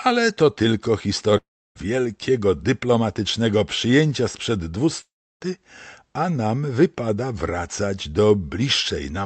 ale to tylko historia wielkiego dyplomatycznego przyjęcia sprzed 200 laty, a nam wypada wracać do bliższej nam